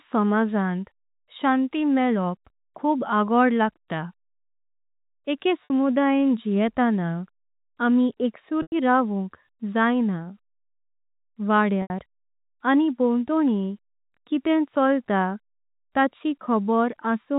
समाजांत शांती मेळओप खूब अवघड लागतं। एका समुदाईं जिएटाना आमी एकसूरीं रावुंक जाएना। वडेर आनी भावतांनी किते चलता ताची खबर आसुंक।